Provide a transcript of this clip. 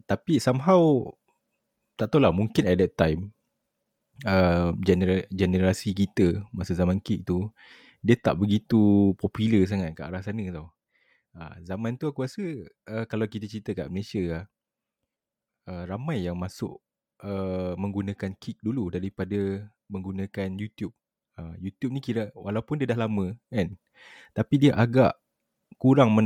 tapi somehow tak tahu lah mungkin at that time uh, genera- generasi kita masa zaman kick tu dia tak begitu popular sangat kat arah sana tau. Ha, zaman tu aku rasa uh, kalau kita cerita kat Malaysia uh, ramai yang masuk uh, menggunakan Kick dulu daripada menggunakan YouTube. Uh, YouTube ni kira walaupun dia dah lama kan tapi dia agak kurang